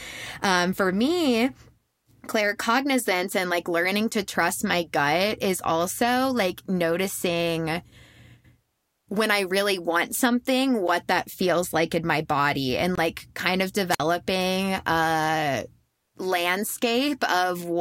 Um, for me, claircognizance and like learning to trust my gut is also like noticing when I really want something, what that feels like in my body, and like kind of developing a landscape of